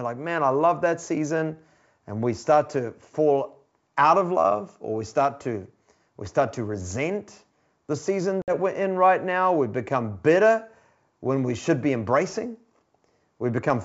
like, man, I love that season. And we start to fall out of love or we start to we start to resent the season that we're in right now. We become bitter when we should be embracing. We become